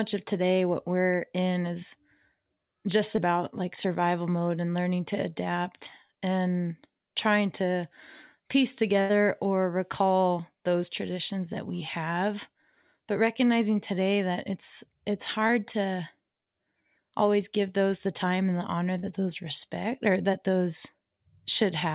much of today, what we're in is just about like survival mode and learning to adapt and trying to piece together or recall those traditions that we have but recognizing today that it's it's hard to always give those the time and the honor that those respect or that those should